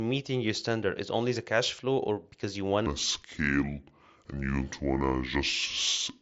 meeting your standard, it's only the cash flow, or because you wanna scale and you don't wanna just